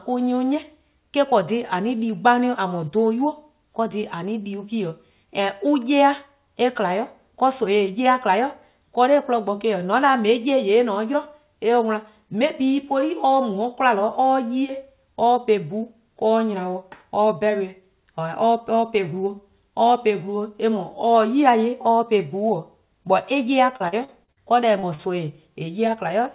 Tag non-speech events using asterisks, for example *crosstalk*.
Eh-: :korn :a 'di-a gbanemon :a :mor dho-'yu deh :korn-a dhih :a di-uh-a me 'o. and an-' 'ye-a eh :kma 'i. Nimi :eh :korn-a '. ye-a :kma 'i 'nor 'kmo bo eh 'o. :mor 'da :on 'ye-eh 'ye :yee' eh :ne 'de 'yli eh wan. Mabe :mor poli se-eh 'ye 'de or 'ye-eh bhu-: po 'do on nyne-dih on *hesitation* po-eh glu. Or se 'yi-dih 'ye 'de or po-eh buh 'o. Eh 'ye-a :kma 'i. Deh :eh no-a nimi :eh :korn-a 'ye-a :kma